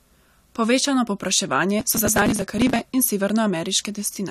Povečano povpraševanje so zaznali za Karibe in severnoameriške